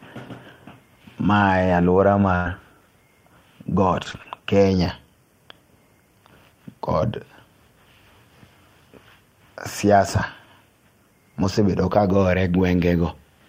ma ae aluora mar got kenya kod siasa mosebedo ka gore e gwenge go.